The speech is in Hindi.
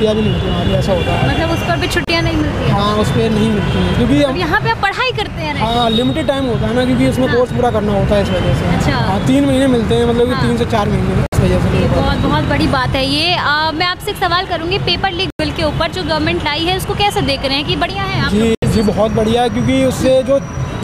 भी नहीं मिलती हमारी ऐसा होता है मतलब उस पर भी छुट्टियाँ नहीं मिलती हाँ उस पर नहीं मिलती है क्योंकि हम यहाँ पे आप पढ़ाई करते हैं हाँ लिमिटेड टाइम होता है ना क्योंकि उसमें कोर्स हाँ। पूरा करना होता है इस वजह से अच्छा। हाँ तीन महीने मिलते हैं मतलब कि तीन हाँ। से चार महीने इस वजह से बहुत बहुत बड़ी बात है ये मैं आपसे एक सवाल करूँगी पेपर लीक बिल के ऊपर जो गवर्नमेंट लाई है उसको कैसे देख रहे हैं कि बढ़िया है जी जी बहुत बढ़िया है क्योंकि उससे जो